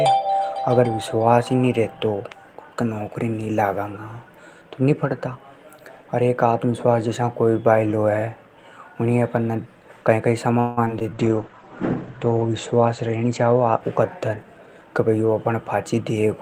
अगर विश्वास नी रेतो के भई नी लागांगा तो नी पढ़ता। आत्मविश्वास जसा कोई भायला ये कोई सामान। दे द्यो तो विश्वास रेणी छावे ऊके ऊपर के भई दे